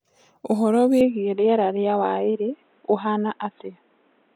uhoro wĩĩgĩe rĩera wa waĩrĩ uhana atia